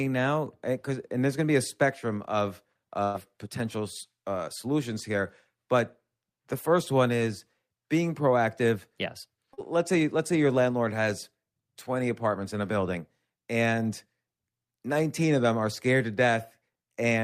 now, because eh, and there's going to be a spectrum of of potential uh, solutions here, but the first one is being proactive. Yes. Let's say let's say your landlord has 20 apartments in a building, and 19 of them are scared to death,